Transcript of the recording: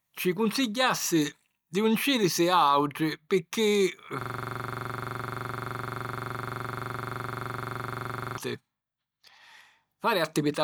ci cunsigghiassi di juncìrisi a àutri picchì Fari attività